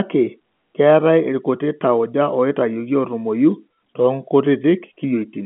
Kake, keetae irkuti tauja oitayioki ootumoyu toonkutiti kiyioitin.